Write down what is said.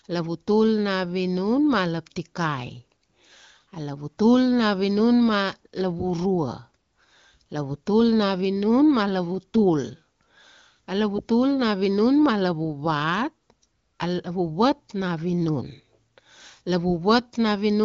Lavutul na vinun ma laptikai, a lavutul na vinun ma lavurua, lavutul na vinun ma lavutul, a lavutul na vinun ma lavuvat, a lavuvat na vinun. Lavuvat na vinun